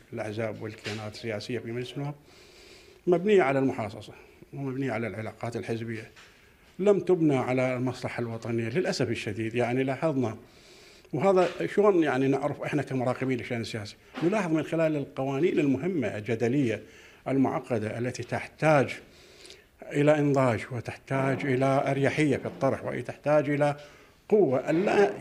الأحزاب والكيانات السياسية في مجلس النواب مبنية على المحاصصة ومبنية على العلاقات الحزبية لم تبنى على المصلحة الوطنية للأسف الشديد يعني لاحظنا وهذا شلون يعني نعرف احنا كمراقبين للشان السياسي نلاحظ من خلال القوانين المهمة الجدلية المعقدة التي تحتاج إلى إنضاج وتحتاج إلى أريحية في الطرح وتحتاج إلى قوة ألا